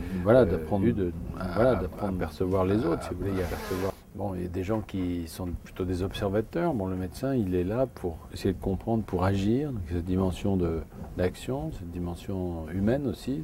eue de, voilà, d'apprendre à, percevoir les autres, si vous voulez. Il y a, Bon, il des gens qui sont plutôt des observateurs. Bon, le médecin, il est là pour essayer de comprendre, pour agir. cette dimension d'action, cette dimension humaine aussi,